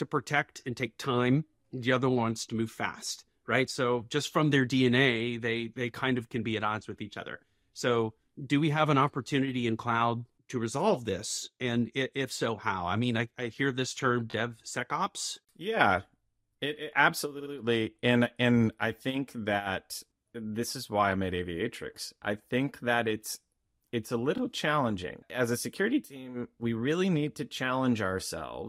to protect and take time the other wants to move fast, right? So just from their DNA, they they kind of can be at odds with each other. So do we have an opportunity in cloud to resolve this? And if so, how? I mean, I, I hear this term DevSecOps. Yeah, it, it, absolutely, and and I think that this is why i made Aviatrix. I think that it's it's a little challenging as a security team. We really need to challenge ourselves